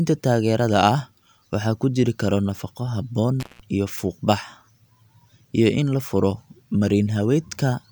taageerada ah waxaa ku jiri kara nafaqo habboon iyo fuuq-bax, iyo in la furo marin-haweedka